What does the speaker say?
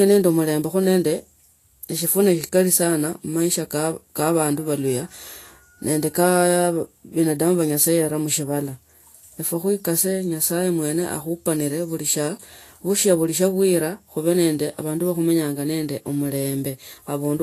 nende omulembe khunende eshifune shikali sana khu maisha ka, ka vandu valuhya nende ka binadamu nyasaye yara mu shivala. Efwe kwikase nyasaye mwene akhupinaro vuli sha, vusha vuli shavwira nende avandu yakhumenyanga nende omulembe avundu